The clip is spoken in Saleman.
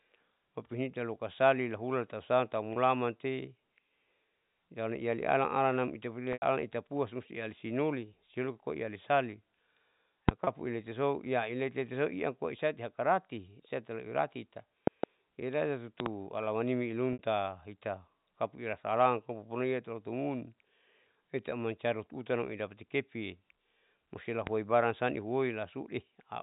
popuhinatasali lahuula tausa taumulamante iyaliala alanam itaipurina ala itai puassu sialisunili kapuiletiso iyatiletiletiso iyamkoa isati hakarati isatilekeratita ilatutu alamanimi ilunta hita kapuira salanko pupurina tilotumuni itai mancariutu utannam idapati kepin. usalahoi baransan ihuoilasu au